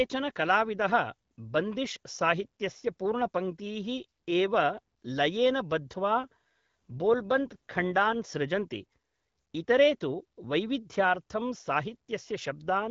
केचन कलाविदः बन्दिश् साहित्यस्य पूर्णपङ्क्तीः एव लयेन बद्ध्वा बोल्बन्त् खण्डान् सृजन्ति, इतरे तु वैविध्यार्थं साहित्यस्य शब्दान्